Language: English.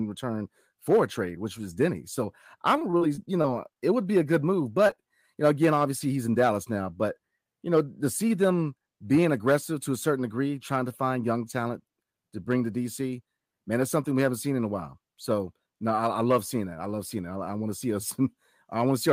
return for a trade, which was Deni. So I don't really, you know, it would be a good move, but you know, again, obviously he's in Dallas now, but you know, to see them being aggressive to a certain degree, trying to find young talent to bring to DC, man, that's something we haven't seen in a while. So no, I, I love seeing that. I love seeing that. I, I want to see us. I want to see